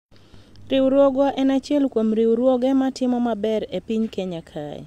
riwruogwa en achiel kuom riwruoge matimo maber e piny Kenya kae